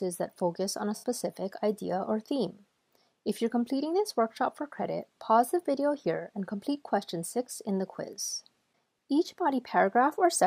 that focus on a specific idea or theme. If you're completing this workshop for credit, pause the video here and complete question 6 in the quiz. Each body paragraph or